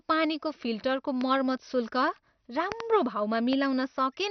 पानीको फिल्टरको मर्मत शुल्क राम्रो भाउमा मिलाउन सकेँ